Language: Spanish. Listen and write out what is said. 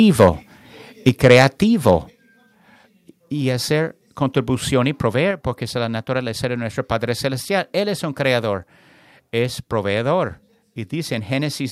y creativo y hacer contribución y proveer, porque es la naturaleza de nuestro Padre Celestial. Él es un creador, es proveedor. Y dice en Génesis